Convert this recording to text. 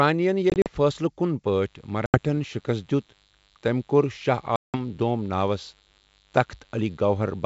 دُرانین ییلہِ فٲصلہٕ کُن پٲٹھۍ مرہٹھاہن شِکست دِیُت ، تمہِ كو٘ر شاہ عالم دوم ناوس تحت علی گوہر